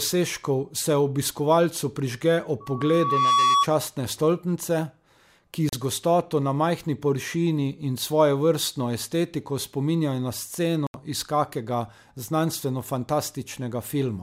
presežkov se obiskovalcu prižge ob pogledu na veličastne stolpnice, ki z gostoto na majhni površini in s svojevrstno estetiko spominjajo na sceno iz kakega znanstvenofantastičnega filma.